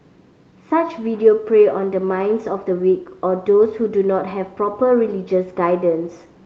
such video prey on the minds of the weak or those who do not have proper religious guidance